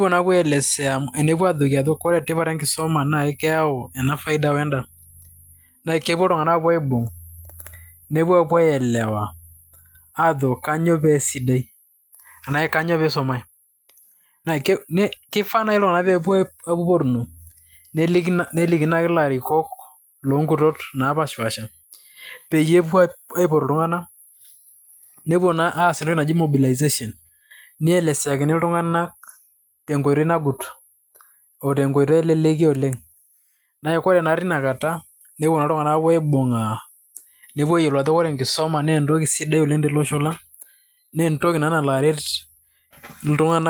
aaelesea, nepuo ajoki ore tipat enkisuma,,naa keyau ena faida weda naa kepuo iltunganak aapuonu aibung',nepuo aapuo aelewaw aajo kainyioo peesidai. enaa kainyioo pee isumae, kifaa nai iltunganak pee epuo kurmo. neliki naake larikok loo nkutot, naapashipaasha peyie epuo aaliki iltunganak. nepuo aas entoki naji mobilization .nielesakini iltunganak te nkoitoi nang'ut o tenkoitoi eleleki oleng' ore naa teina kata, nepuo naa iltunganak aapuo aibung'a nepuo aayiolou ajo ore enkisuma, naa entoki sidai oleng tele osho lang, naa entoki naa nalo aret iltunganak